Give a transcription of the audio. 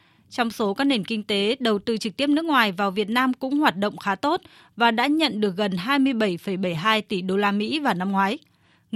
Trong số các nền kinh tế, đầu tư trực tiếp nước ngoài vào Việt Nam cũng hoạt động khá tốt và đã nhận được gần 27,72 tỷ đô la Mỹ vào năm ngoái.